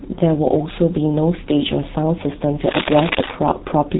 there will also be no stage or sound system to address the crowd properly